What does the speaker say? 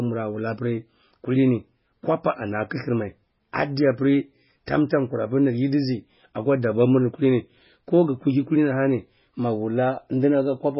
nura wula apir enini, kwapa ana a khitir mai, adiapiri tam-tam kwur nir yidizi ahwa dbwa mur kulini koh gi kulu kulini ahani magawula ndimam aka kwapa